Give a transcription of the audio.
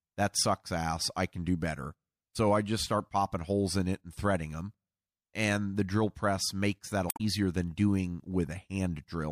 that sucks ass. I can do better. So I just start popping holes in it and threading them. And the drill press makes that easier than doing with a hand drill.